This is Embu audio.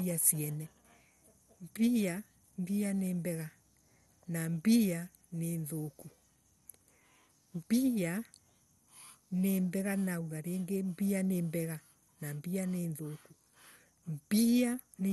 mbia siene mbia mbia ni mbega na mbia ni thuku mbia ni mbega nauga ringi mbia ni mbega na mbia ni thuku mbia